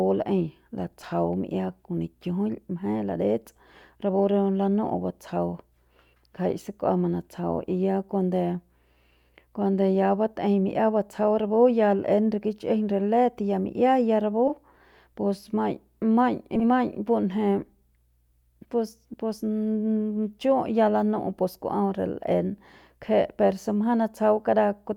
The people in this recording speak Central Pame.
laei latsjau mmi'ia kon nikiujuil mje ladets rapu re lanu'u batsjau ngjai se kua manatsjau y ya kuande kuande ya batjeiñ mi'ia batsjau rapu ya l'en re kich'ijiñ re let ya mi'iat ya rapu pus maiñ y maiñ punje pus pus chu ya lanu'u pus ku'uaus re l'en kje per se mjang natsjau karat